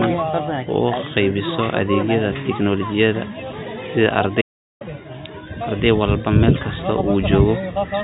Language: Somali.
ugu qaybiso adeegyada tiknoolajiyadda si arday walba, meel kasta oo uu joogo,